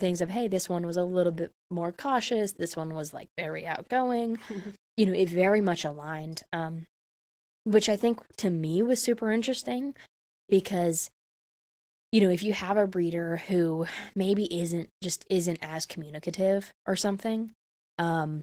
things of hey this one was a little bit more cautious this one was like very outgoing you know it very much aligned um which i think to me was super interesting because you know if you have a breeder who maybe isn't just isn't as communicative or something um